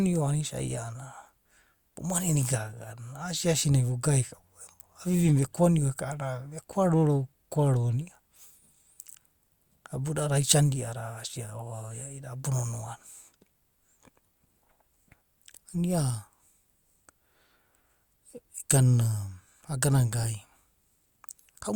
eka’ananai iabeno vo manini gaga, aivivina vekoanio eka’ananai vekoa ro ko ro nio. Abuda a’ada aisa nida a’adada aisa, i’idada abu nonoa da. I’inana ia, aganana gai,